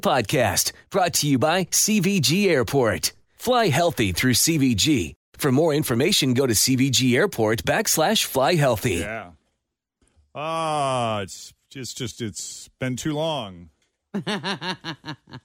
podcast brought to you by CVG Airport. Fly healthy through CVG. For more information, go to CVG Airport backslash fly healthy. Yeah. Ah, uh, it's just, just, it's been too long.